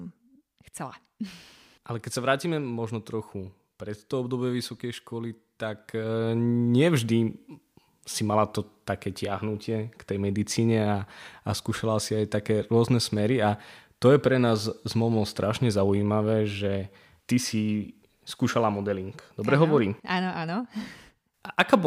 chcela. Ale keď sa vrátime možno trochu pred to obdobie vysokej školy, tak e, nevždy si mala to také tiahnutie k tej medicíne a, a skúšala si aj také rôzne smery a to je pre nás s Momou strašne zaujímavé, že ty si skúšala modeling. Dobre ano, hovorím? Áno, áno. aká